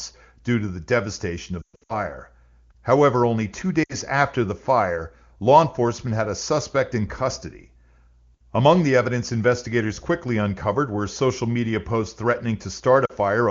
due to the devastation of the fire. However, only two days after the fire, law enforcement had a suspect in custody. Among the evidence investigators quickly uncovered were social media posts threatening to start a fire